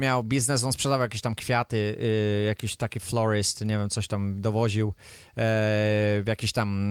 miał biznes, on sprzedawał jakieś tam kwiaty, y, jakiś taki florist, nie wiem, coś tam dowoził, e, w jakiś tam